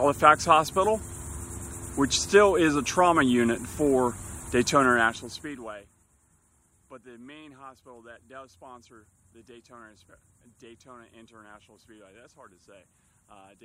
Halifax Hospital, which still is a trauma unit for Daytona International Speedway, but the main hospital that does sponsor the Daytona, Daytona International Speedway, that's hard to say, uh,